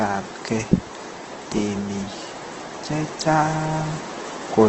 gee temik chechang kot